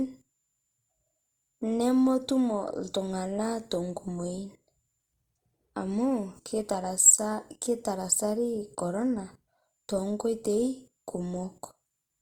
nemetumo ltunganak tenkumoi amu kitarasari korona to nkoitoi kumok